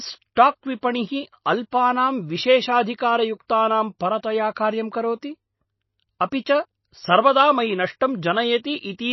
स्टाक्विपणिः अल्पानां विशेषाधिकारयुक्तानां परतया कार्यं करोति, अपि च सर्वदा मयि नष्टं जनयति